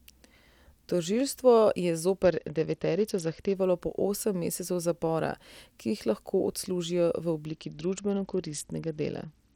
Tožilstvo je zoper deveterico zahtevalo po osem mesecev zapora, ki jih lahko odslužijo v obliki družbeno koristnega dela.